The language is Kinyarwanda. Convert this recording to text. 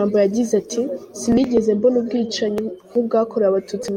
ijambo yagize ati “Sinigeze mbona ubwicanyi nk’ubwakorewe Abatutsi